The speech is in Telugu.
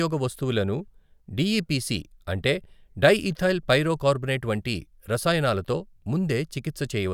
వస్తువులను డిఇపిసి అంటే డైఈథైల్ పైరో కార్బోనేట్ వంటి రసాయనాలతో ముందే చికిత్స చేయవచ్చు.